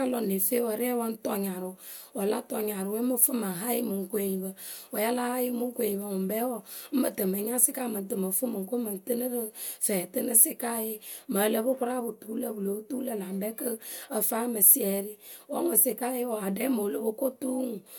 lɔ ne fee wǝǝ, rɛ ŋwǝ ŋkpɛ ŋ tɔ nyarʊ wǝ́ la tɔ nyarʊwe ŋ mǝ fɨ mǝ ŋ hayɩ mǝ ŋ ku enyipǝ. Wǝ́ ya láa hayɩ mǝ ŋ kuŋ enyipǝ ŋwǝ ŋkpɛ wɔ, ŋ mɨ tɨ mɨ ŋ nya sɩka mɨŋ tɨ mɨ fǝ mɨ ŋ ko mǝ ŋ tɨnɨ rǝ fɛɛtɨnɨ sɩkaye, mɨŋ ǝ lǝ pɨ kʊraa pǝ tuu lǝ̈ pɨ lóo tuu lǝ̈ la ŋkpɛ kɨ ǝ fɨ a mɨ siɛrɩ Wǝ́ ŋwǝ sɩkaye wɔɔ aɖɛ mǝŋ lo po ko tuu ŋwǝ